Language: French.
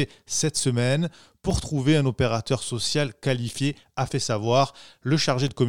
cette semaine pour trouver un opérateur social qualifié, a fait savoir le chargé de